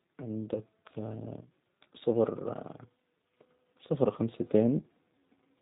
عندك صفر. صفر، خمستين،